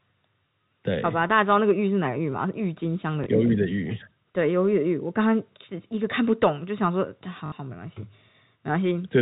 对，好吧，大家知道那个“郁”是哪个“郁”吗？是郁金香的郁”。犹豫的“郁”。对，犹豫的“郁”。我刚刚一个看不懂，就想说，好好，没关系，没关系。这